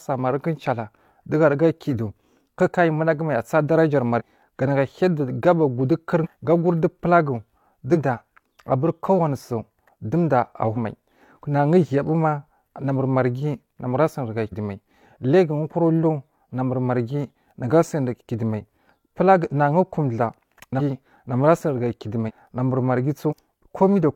maraca ujal dugaruga kidu kuku ayi munagu a tsa darajar merghi ganagu ahiya gaba gudukur ga kurdubulagu dugu sukade abur kowaniso du do ahun mai nagu, un hiyabu ma na mur marghi namur asin ruga kidu mai legun kura lu na mirma ghi nagu asin rija kidumai bu lagui nagun kumda bulogu na marghi namur asin riga kidu mai namur maghisu komi da